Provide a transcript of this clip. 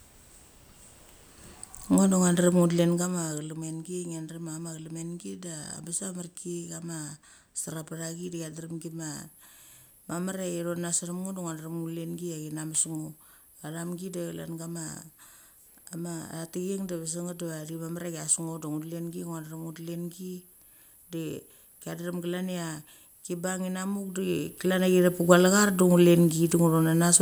Ngo da ngia drem ngu dlen kama chlemmengi ngia drem chia cha ma chlemengi da abes amarki, chama serup patha chi da cha drem gima. Mamer cha ithonanas sem ut ngo da ngia drem ngu lengi, cha china mes ngo. A thomgi da chlan a techang da ve se nget da va di mame chia, ches ngo du ngu delen gi di chia drem glan chia chi bang inamuk da klan chia thek pa gua lechar du ngu lengi da ngu thonas